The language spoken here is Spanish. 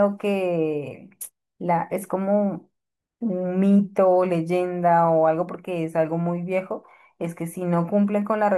lo que la, es como un mito, leyenda o algo, porque es algo muy viejo, es que si no cumplen con las